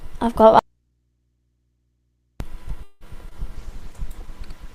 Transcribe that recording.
I've got that